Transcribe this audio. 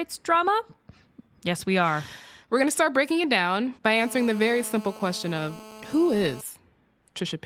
drama? Yes, we are. We're going to start breaking it down by answering the very simple question of who is Trisha